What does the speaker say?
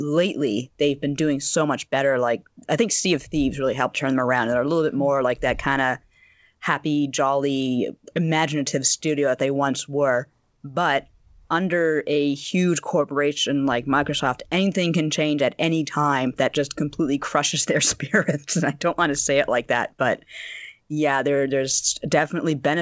lately they've been doing so much better. Like, I think Sea of Thieves really helped turn them around. They're a little bit more like that kind of happy, jolly, imaginative studio that they once were. But under a huge corporation like Microsoft, anything can change at any time that just completely crushes their spirits. And I don't want to say it like that, but yeah, there there's definitely benefits